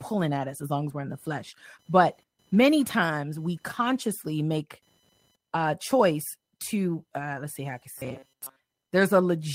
pulling at us as long as we're in the flesh. But many times we consciously make a choice to uh, let's see how I can say it. There's a